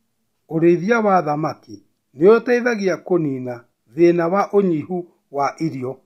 Ũrĩithia wa thamaki nĩ ũteithagia kũnina thĩna wa ũnyihu wa irio.